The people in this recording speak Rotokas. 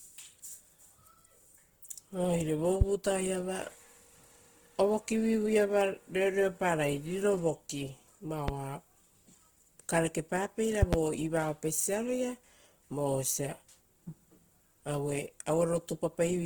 Oire vovutaoia ovokivivuiava reoreparai riro voki vao oa karepapeira vo iva opesiaroia vosa osia auero kovoara tapapaiveira